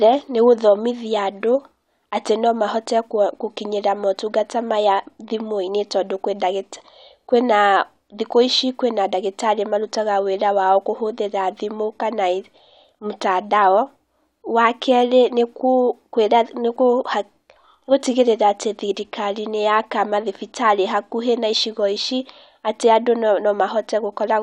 nĩ gũthomithia andũ, atĩ no mahote gũkinyĩra motungata maya thimũ-inĩ tondũ kwĩ ndagĩta , kwĩna , thikũ ici, kwĩna ndagĩtarĩ marutaga wĩra wao kũhũthĩra thimũ kana mtandao Wa kerĩ nĩ kũ nĩ gũtigĩrĩra atĩ thirikari nĩyaka mathibitarĩ hakuhĩ na icigo ici atĩ andũ no mahote gũkoragwo